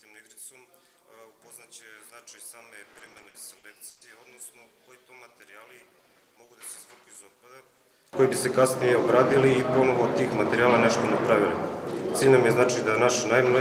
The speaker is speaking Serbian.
igricom e, upoznaće značaj same primarne selekcije, odnosno koji to materijali mogu da se izvuku iz otpada, koji bi se kasnije obradili i ponovo od tih materijala nešto napravili. Cilj nam je znači da naše najmlađe,